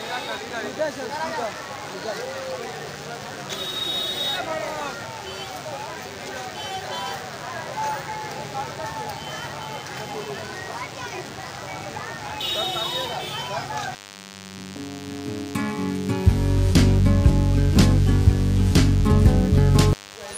Dua lain ke,